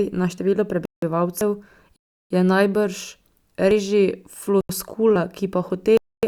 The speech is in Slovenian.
na število prebivalcev je najbrž res že floskula, ki pa hote